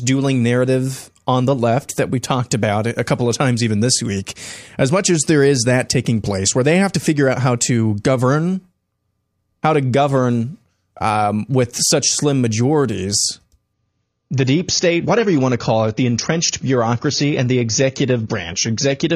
dueling narrative on the left that we talked about a couple of times even this week, as much as there is that taking place where they have to figure out how to govern, how to govern um, with such slim majorities, the deep state, whatever you want to call it, the entrenched bureaucracy and the executive branch, executive